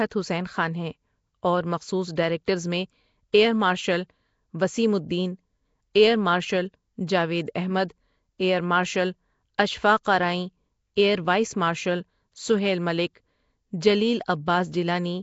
حسین خان ہیں اور مخصوص ڈائریکرز میں air marshal Waseem Uddin, air marshal Javed Ahmed, air marshal Ashfaq Arain, air vice marshal Sohail Malik, Jalil Abbas Jilani,